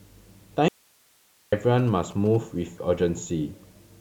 time everyone must move with urgency